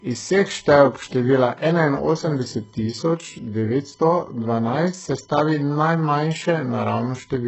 Iz vseh števk števila enainosemdeset tisoč devetsto dvanajst sestavi najmanjše naravno